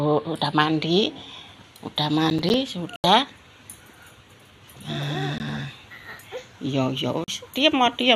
udah mandi udah mandi sudah nah, iya iya diam mau diam